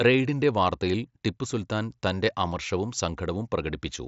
റെയ്ഡിൻ്റെ വാർത്തയിൽ ടിപ്പു സുൽത്താൻ തൻ്റെ അമർഷവും സങ്കടവും പ്രകടിപ്പിച്ചു.